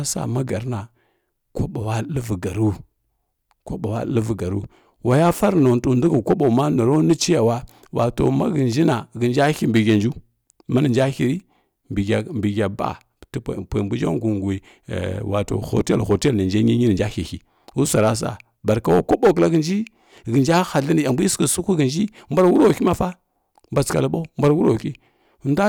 rasa ma gərna kobowa ləvi gəanu kobo ula ləvi gəaru ulaya fari notui nduihəi kaboma narobui cewa wato ma kənjina hənja he mbi həanju manija he re mbihəa ba’a ti pua mbu ʒhə gun gui wato hotel, hotel ninja nyinyi ninja hehe wusuaraa barka ula kobo kla hənji hənja huləni a mbi sikhə sihui hənji mbuare ulrrohə mafa mbua tskhəi bay mbuare ulurrohə